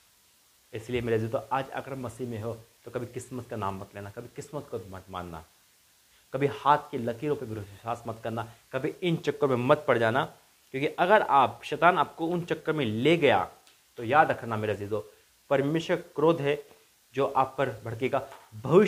इसलिए मेरे जो तो आज अगर मसीह में हो तो कभी किस्मत का नाम मत लेना कभी किस्मत को मत मानना कभी हाथ की लकीरों पर विश्वास मत करना कभी इन चक्कर में मत पड़ जाना क्योंकि अगर आप शैतान आपको उन चक्कर में ले गया तो याद रखना मेरा जीजो परमेश्वर क्रोध है जो आप पर भड़केगा